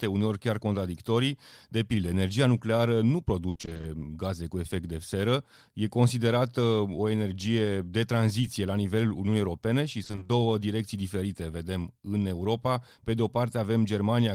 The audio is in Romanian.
uneori chiar contradictorii. De pildă, energia nucleară nu produce gaze cu efect de seră, e considerată o energie de tranziție la nivelul Uniunii Europene și sunt două direcții diferite, vedem, în Europa. Pe de o parte avem Germania,